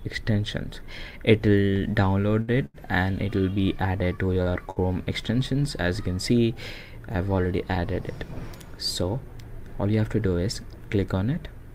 extensions it will download it and it will be added to your chrome extensions as you can see i've already added it so all you have to do is click on it